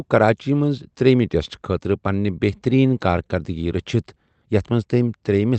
کراچی منٛز ترٛیمِہِ ٹیسٹہٕ خٲطرٕ پنٕنہِ بہتریٖن کار کردگی رچھِتھ ، یَتھ منٛز تٔمۍ تریمِس